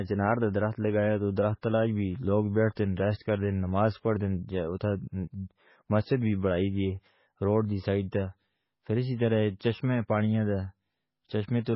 چنار دے درخت لگائے تو درخت تلاج بھی لوگ بیٹھ دن، ریسٹ کر دن، نماز پڑھ دن یا اتھا مسجد بھی بڑی ہے روڈ دی سائٹ دا۔ پھر اسی طرح چشمیں پانیوں دا، چشمیں تو